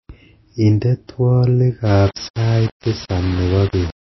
inde twolik ab sait tisab nebo bet